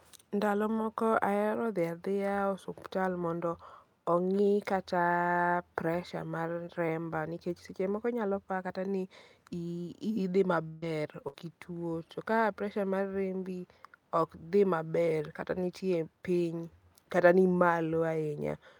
Ndalo moko ahero dhia dhia osuptal mondo ong'i kata pressure mar remba nikech seche moko inyalo pa kata ni idhi maber okituwo. To ka pressure mar rembi ok dhi maber kata nitie piny kata ni malo ahinya,